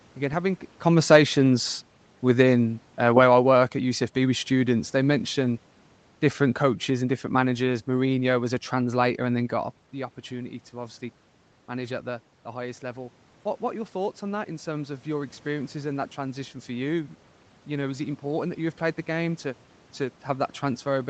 again, having conversations within uh, where I work at UCFB with students, they mention different coaches and different managers. Mourinho was a translator and then got the opportunity to obviously manage at the, the highest level. What what are your thoughts on that in terms of your experiences and that transition for you? you know, is it important that you have played the game to to have that transferability